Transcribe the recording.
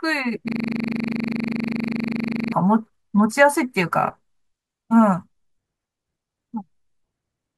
いよんかも持ちやすいっていうか、うん。